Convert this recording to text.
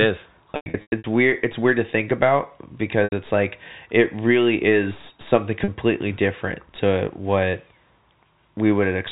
is. Like it's it's weird it's weird to think about because it's like it really is something completely different to what we would have